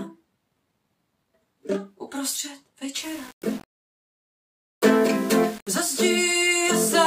uprostřed večera. Ze zdi